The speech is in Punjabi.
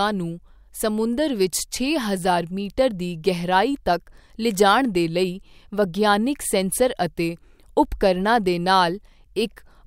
ਨੂੰ ਸਮੁੰਦਰ ਵਿੱਚ ਛੇ ਹਜ਼ਾਰ ਮੀਟਰ ਦੀ ਗਹਿਰਾਈ ਤੱਕ ਲਿਜਾਣ ਦੇ ਲਈ ਵਿਗਿਆਨਕ ਸੈਂਸਰ ਅਤੇ ਉਪਕਰਣਾਂ ਦੇ ਨਾਲ ਇੱਕ